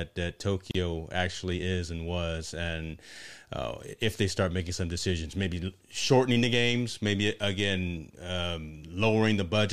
that tokyo actually is and was and uh, if they start making some decisions maybe shortening the games maybe again um, lowering the budget